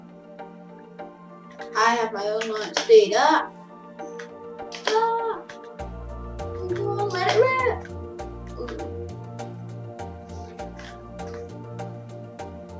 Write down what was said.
I have my own one, speed up. Ah. let it rip.